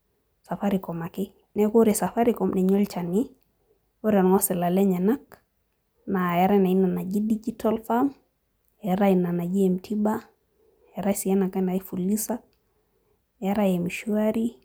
, safaricom ake. neeku ore safaricom ketii olchani. ore irngosil lenyenal. naa eeta naa Ina naji digital farm, eetae m t bank, eetae ena naji fulisa. Eetae mshwari